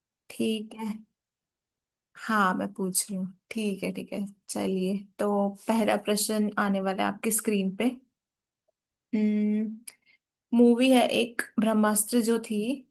ठीक है हाँ मैं पूछ रही हूँ ठीक है ठीक है चलिए तो पहला प्रश्न आने वाला है आपकी स्क्रीन पे हम्म, मूवी है एक ब्रह्मास्त्र जो थी